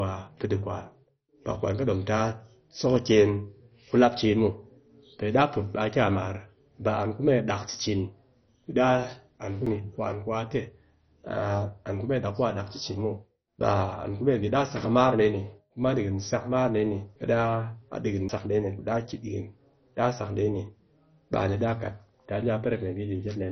wa pee ɗi kwan, kwan kɨ dom taa so kɨken ku lapcin muw, pe daa put ɓe a ki a mar, ba an ku mee ɗak cin, ku dang an ku ni, kwan kwa a te an ku mee dak ni kwa dak cin cin muw. Baa mbi. Daa sak a mar dee ni, kuma dikin sak dee ni, ɓe ɗaa, a dikin sak dee ni baa ni ɓe daa kat ta nji a peh rep mee mbi di yi njep ni